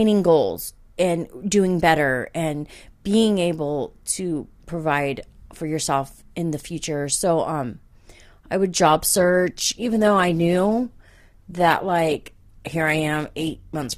goals and doing better and being able to provide for yourself in the future. So, um, I would job search, even though I knew that like here I am, eight months